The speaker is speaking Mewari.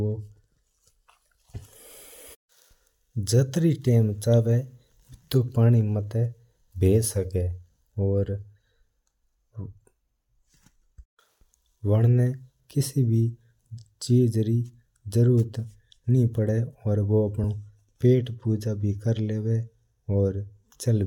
बू जात्री टाइम बू चवा बितरी टाइम वो पानी का माता बा सके